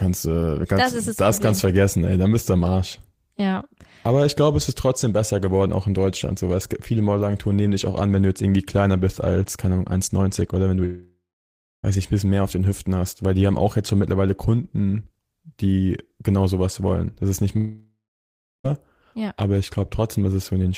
kannst du, kannst, das, das kannst vergessen, ey, da bist du am Arsch. Ja, aber ich glaube, es ist trotzdem besser geworden, auch in Deutschland. So, weil es gibt viele Modelagenturen nehmen dich auch an, wenn du jetzt irgendwie kleiner bist als, keine Ahnung, 1,90 oder wenn du weiß ich, ein bisschen mehr auf den Hüften hast. Weil die haben auch jetzt schon mittlerweile Kunden, die genau sowas wollen. Das ist nicht mehr, früher. Ja. Aber ich glaube trotzdem, dass es so in den